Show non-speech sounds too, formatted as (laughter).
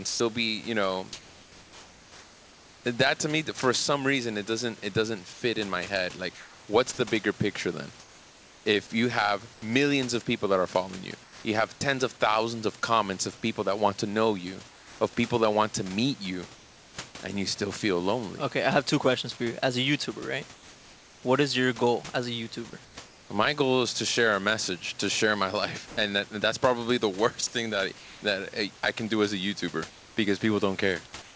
still be, you know, that to me for some reason it doesn't it doesn't fit in my head. Like, what's the bigger picture then? If you have millions of people that are following you, you have tens of thousands of comments of people that want to know you, of people that want to meet you and you still feel lonely. Okay, I have two questions for you. As a YouTuber, right? What is your goal as a YouTuber? My goal is to share a message, to share my (laughs) life, and that, that's probably the worst thing that that I can do as a YouTuber because people don't care.